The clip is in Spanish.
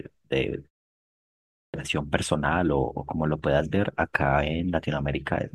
de superación personal o, o como lo puedas ver acá en Latinoamérica, es